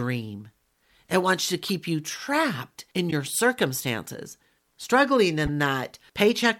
dream. It wants to keep you trapped in your circumstances, struggling in that paycheck